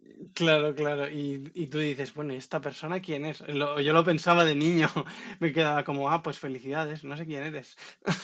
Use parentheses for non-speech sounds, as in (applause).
claro, claro. Y, y tú dices, bueno, ¿y esta persona quién es? Lo- yo lo pensaba de niño, (laughs) me quedaba como, ah, pues felicidades, no sé quién eres. (laughs)